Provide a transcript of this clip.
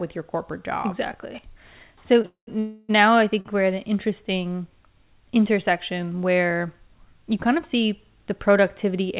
with your corporate job. Exactly. So now I think we're at an interesting intersection where you kind of see the productivity